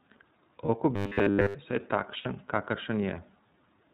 Oh, ko bi se le, vsaj takšen, kakršen je.